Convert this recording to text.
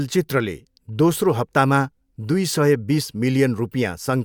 चलचित्रले दोस्रो हप्तामा दुई सय बिस मिलियन रुपियाँ